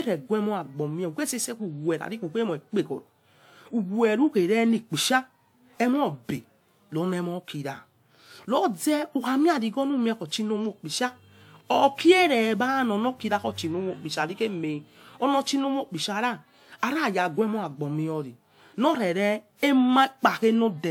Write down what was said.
noreguemo asbo mielukke sese weh raviukhiemoirejo ro, werukhere ni kpisha, emobe rone mokira roze ukhani arigojnu mir koshinomokpisha okieregbanono kiraochiyokpisah, anochimokpisah ra, ava raquemagbomiori norere emalepkhenodeneseme